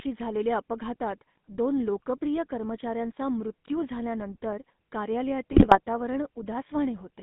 झालेल्या अपघातात दोन लोकप्रिय कर्मचाऱ्यांचा मृत्यू झाल्यानंतर कार्यालयातील वातावरण उदासवाणे होते.